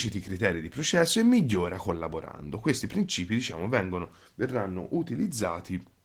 i criteri di processo e migliora collaborando. Questi principi, diciamo, vengono, verranno utilizzati